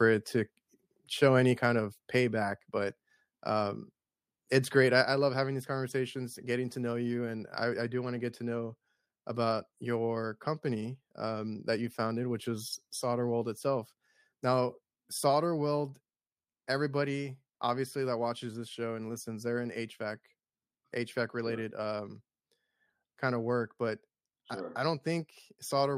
it to show any kind of payback, but um, it's great. I, I, love having these conversations, getting to know you, and I, I do want to get to know about your company um, that you founded, which is Solderweld itself. Now, Solderweld, everybody obviously that watches this show and listens, they're in HVAC, HVAC related um, kind of work, but Sure. I, I, don't think Solderweld